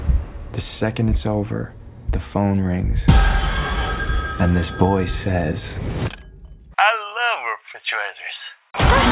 The second it's over, the phone rings. And this boy says, I love refrigerators.